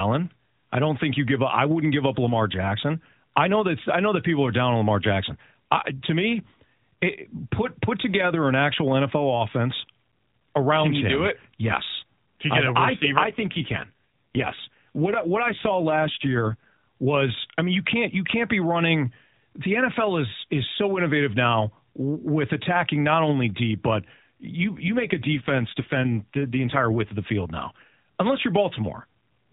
Allen. I don't think you give up. I wouldn't give up Lamar Jackson. I know that I know that people are down on Lamar Jackson. I, to me, it, put put together an actual NFL offense around can him. Do it? Yes. If get I, a receiver, I, I think he can. Yes. What I, what I saw last year was, I mean, you can't you can't be running. The NFL is is so innovative now with attacking not only deep, but you you make a defense defend the, the entire width of the field now, unless you're Baltimore,